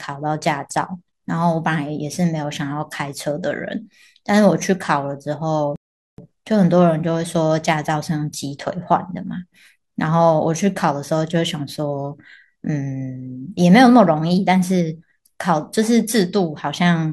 考到驾照，然后我本来也是没有想要开车的人，但是我去考了之后，就很多人就会说驾照是用鸡腿换的嘛。然后我去考的时候就想说，嗯，也没有那么容易，但是考就是制度好像